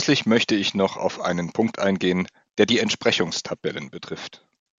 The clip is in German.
Schließlich möchte ich noch auf einen Punkt eingehen, der die Entsprechungstabellen betrifft.